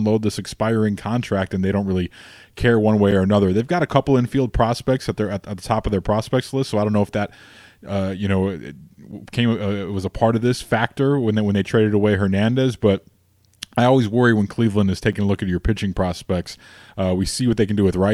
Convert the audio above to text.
unload this expiring contract, and they don't really care one way or another. They've got a couple infield prospects that they're at, at the top of their prospects list, so I don't know if that, uh, you know, came uh, was a part of this factor when they, when they traded away Hernandez, but I always worry when Cleveland is taking a look at your pitching prospects. Uh, we see what they can do with